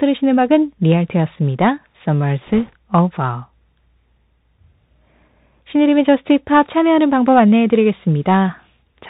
들으신 음악은 리알트였습니다. Summers Over 신혜림의 저스트 힙합 참여하는 방법 안내해드리겠습니다. 자,